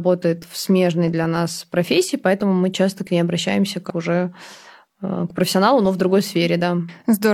работает в смежной для нас профессии, поэтому мы часто к ней обращаемся как уже э, к профессионалу, но в другой сфере, да. Здорово.